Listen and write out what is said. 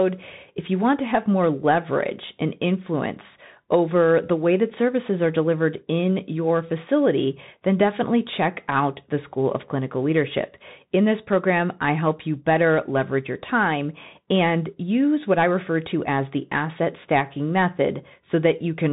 if you want to have more leverage and influence over the way that services are delivered in your facility, then definitely check out the School of Clinical Leadership. In this program, I help you better leverage your time and use what I refer to as the asset stacking method so that you can